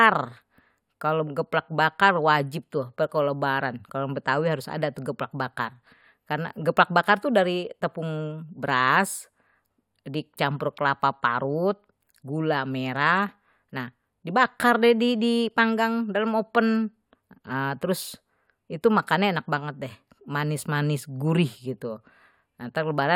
bakar, geplak bakar wajib tuh kalo lebaran, geplak bakar dari tepung beras, dicampur kelapa parut. gula merah nah di bakar di dipanggang dalam oven nah terus itu makannye enak banget dah manis manis gurih gitu, ntar kalo lebaran